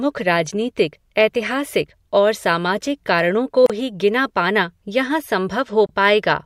प्रमुख राजनीतिक, ऐतिहासिक, और सामाजिक कारणोँ को ही, गिना पाना, यहाँ सम्भव हो पायेगा